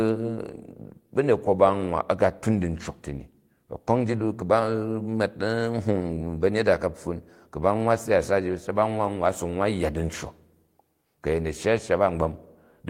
ba̱ ne kwo ba a̱n nwwa a̱ ga tun chnalok ti ni, akpok njit u nhnna banyet a ka̱ptun ku ba nwwa siyasa ji, se ba nwwa nwwa a̱ si nwwa yya dincyok, ka̱ a̱yin a̱ shyi u shya ba a̱nybom, di